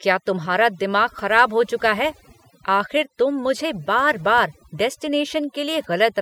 क्या तुम्हारा दिमाग खराब हो चुका है? आख़िर तुम मुझे बार बार डेस्टिनेशन के लिए गलत